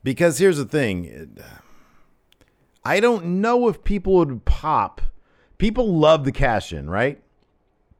Because here's the thing I don't know if people would pop. People love the cash in, right?